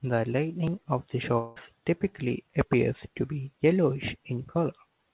The lighting of the shots typically appears to be yellowish in color.